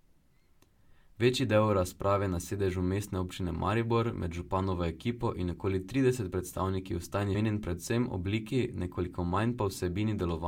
Večji del razprave na sedežu Mestne občine Maribor med županovo ekipo in okoli trideset predstavniki vstajniških namenjen predvsem obliki, nekoliko manj pa vsebini